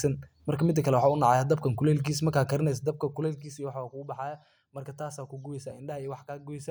marki midakali waxan u nacaya daab kulelkis marka karineysoh dabka kulelkisa kugubxaya marka taas Aya ku guubeysah indha iyo wax ka kaoysah